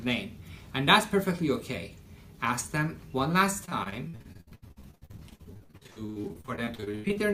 name. And that's perfectly okay. Ask them one last time to, for them to repeat their